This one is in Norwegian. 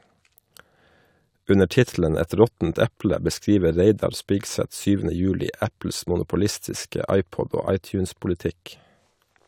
Under tittelen "Et råttent eple" beskriver Reidar Spigseth 7. juli Apples monopolistiske iPod- og iTunes-politikk.